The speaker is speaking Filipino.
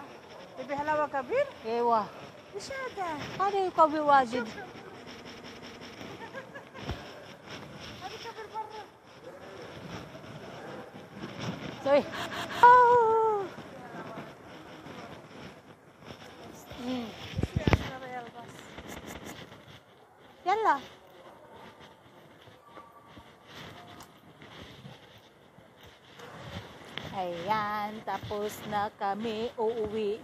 Gabi halawa kabir? Ewa. Bishada. Ano yung kabiwajid? Bishada. Sorry. Oh. Mm. Yalla. Ayan, tapos na kami. Uuwi